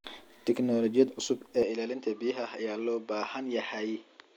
Tignoolajiyada cusub ee ilaalinta biyaha ayaa loo baahan yahay.